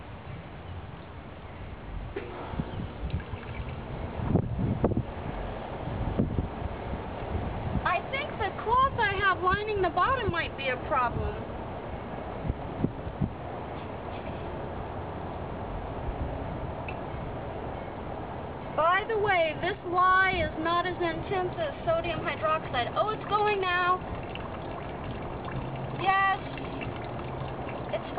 might be a problem. By the way, this lye is not as intense as sodium hydroxide. Oh, it's going now. Yes. It's